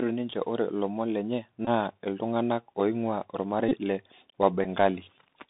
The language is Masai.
ninche ore lomon lenye naa ltunganak oingua omarei le Wabengali.